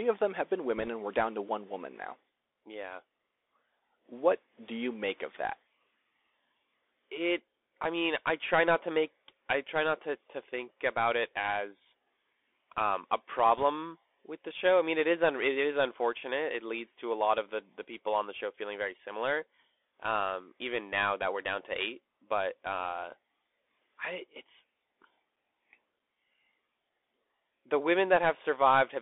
of them have been women, and we're down to one woman now. Yeah. What do you make of that? It. I mean, I try not to make. I try not to to think about it as, um, a problem with the show. I mean, it is un- it is unfortunate. It leads to a lot of the the people on the show feeling very similar. Um, even now that we're down to eight, but uh I it's the women that have survived have